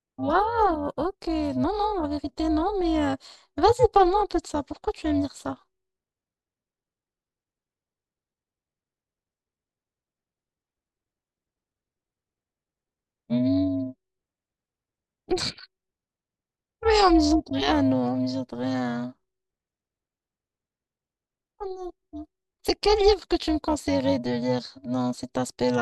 Waouh, ok. Non, non, en vérité, non, mais euh, vas-y, parle-moi un peu de ça. Pourquoi tu aimes lire ça? Hmm. Mais on me jette rien, nous, on me jette rien. Oh non. C'est quel livre que tu me conseillerais de lire dans cet aspect-là,